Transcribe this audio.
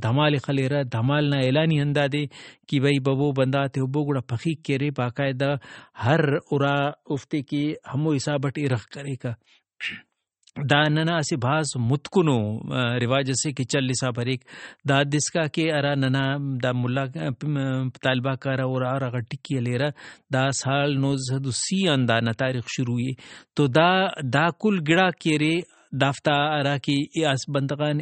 دھمالے خلیرہ دھمال نا اعلان ہی ہندادے کہ بھئی ببو بندغاتے ہُربو گڑا پخیرک کہ ارے باقاعدہ ہر اُرا اوفتے کہ ہمو حساب ٹی اِرغ کریکہ۔ دا ننا اسہ بھاز متکنو رواج سے کہ چلسا بریک دا حد اسکا کہ ہرا ننا دا ملاک طالباک کارہ اُرا اُرا غا ٹکی ہلیرہ دا سال نوزدہ صد ؤ سی آن دانا تاریخ شروع اے۔ تو دا دا کل گڑاک کہ ارے دافتا ہراکہ یا اسہ بندغان